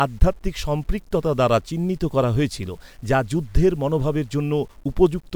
আধ্যাত্মিক সম্পৃক্ততা দ্বারা চিহ্নিত করা হয়েছিল, যা যুদ্ধের মনোভাবের জন্য উপযুক্ত